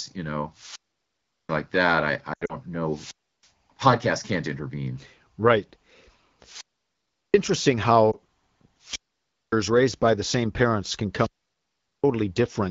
you know, like that, I, I don't know. Podcast can't intervene. Right. interesting how raised by the same parents can totally different